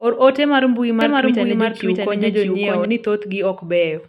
or ote mar mbui mar twita ne jochiw kony ne jonyiewo ni thothgi ok beyo